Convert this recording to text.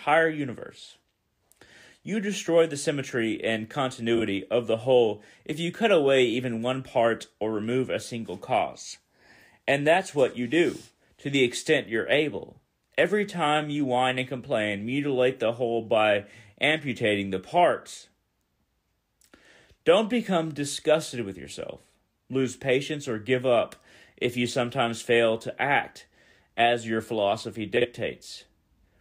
entire universe you destroy the symmetry and continuity of the whole if you cut away even one part or remove a single cause. And that's what you do, to the extent you're able. Every time you whine and complain, mutilate the whole by amputating the parts. Don't become disgusted with yourself, lose patience, or give up if you sometimes fail to act as your philosophy dictates.